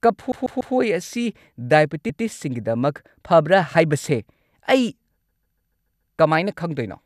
ꯀꯐꯣꯏ ꯑꯁꯤ ꯗꯥꯢꯕꯤꯇꯤꯁꯁꯤꯡꯒꯤꯗꯃꯛ ꯐꯕ꯭ꯔ ꯍꯥꯏꯕꯁꯦ ꯑꯩ ꯀꯃꯥꯏꯅ ꯈꯪꯗꯣꯏꯅꯣ?